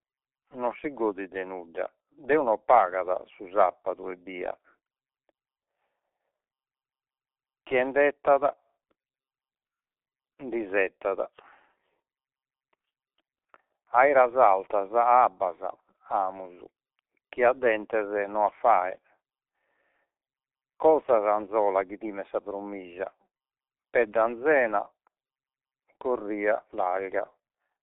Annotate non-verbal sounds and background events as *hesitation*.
non si godit de nudda, Deu no pagat su sapadu ebbia. Chie *unintelligible* nd'isettat. Aeras artas *hesitation* abbas amus. Chie at dentes no at fae. Corza s'alzola chi timet sa frommija. Pedde anzena, corria larga.